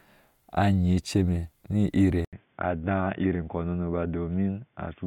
anyi ecema ni are adaairi inkonono domin ashu